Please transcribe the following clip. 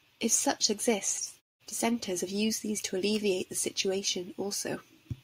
If such exist, dissenters have used these to alleviate the situation, also.